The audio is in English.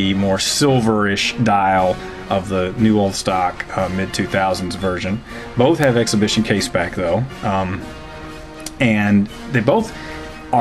more silverish dial of the new old stock uh, mid 2000s version. Both have exhibition case back though, um, and they both are